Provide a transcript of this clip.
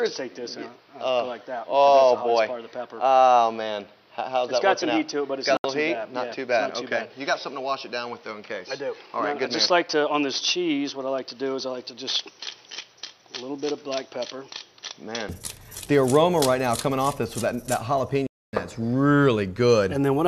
like to take this and uh, uh, like that. Oh that's the oh, boy, part of the pepper. Oh man, How's it's got some out? heat to it, but it's got not too heat? bad. Not yeah, too bad. Not okay. You got something to wash it down with, though, in case. I do. All right, now, good. I just man. like to on this cheese. What I like to do is I like to just a little bit of black pepper. Man, the aroma right now coming off this with that, that jalapeno that's really good. And then what